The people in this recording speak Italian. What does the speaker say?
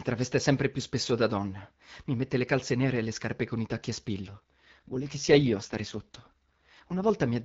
traveste sempre più spesso da donna. Mi mette le calze nere e le scarpe con i tacchi a spillo. Vuole che sia io a stare sotto. Una volta mi ha